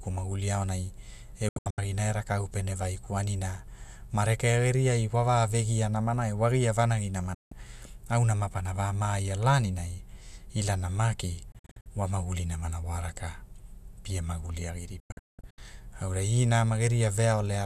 geku maguli aonai, e ugamagina au rakau pene vaiku anina, ma rekea geriai wa ve vegia namana e wa gia vanagi namana, auna mapara va maaia lanina, ilana maki, wa maguli namana wa raka, pie maguli agi ripa, aurai ina ama geria. veaolea